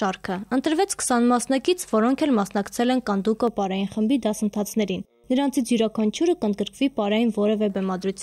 շարքը։ Ընտրվեց 20 մասնակից, որոնք էլ մասնակցել են Կանդուկո պարային խմբի դասընթացներին։ Նրանցից յուրաքանչյուրը կընդգրկվի պարային որևէ բեմադրության